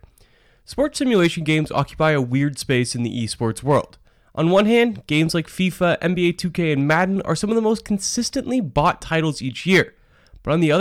Sports simulation games occupy a weird space in the esports world. On one hand, games like FIFA, NBA 2K, and Madden are some of the most consistently bought titles each year. But on the other